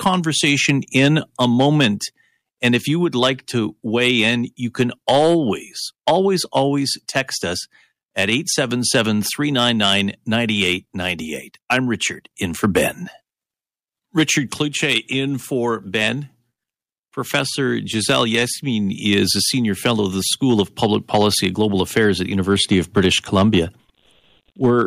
conversation in a moment. And if you would like to weigh in, you can always, always, always text us at 877 399 9898. I'm Richard, in for Ben. Richard Cloutier, in for Ben. Professor Gisele Yasmeen is a senior fellow of the School of Public Policy and Global Affairs at University of British Columbia. We're